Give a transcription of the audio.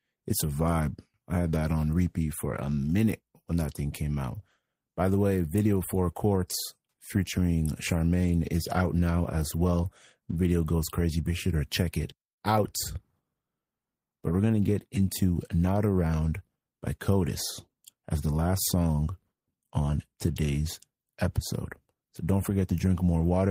It's a vibe. I had that on repeat for a minute when that thing came out. By the way, video for Courts featuring Charmaine is out now as well. Video goes crazy. Be sure to check it out. But we're going to get into Not Around by CODIS as the last song on today's episode. So don't forget to drink more water,